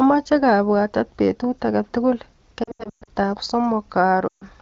Amache kabwatet betut akatukul kebebertap somok karon.